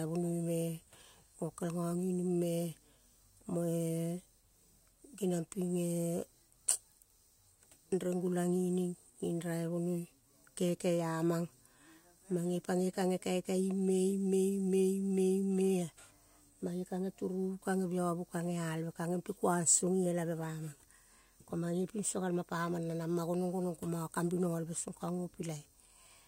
raivonoi me gokel gogining me. Moe keniong ping eh. Reng gulang gining ging raivonoi, kele amang mange pagoi kage kaikai a mang ing me, ing me, ing me, ing me, ing me ah. Mange kage turuvu, kage biovu, kage alve gage pe kuang song i elave bamang. Ko mange ping so gal ma pamang na namma gonong. Ko mango kaubinogol ve song kago pilai,